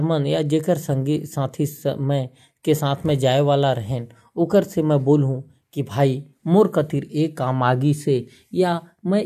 काहू की मोला ये काम आगीस है या